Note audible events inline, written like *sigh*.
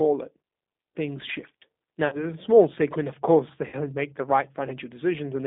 call it, things shift. Now, a small segment, of course, *laughs* they don't make the right financial decisions and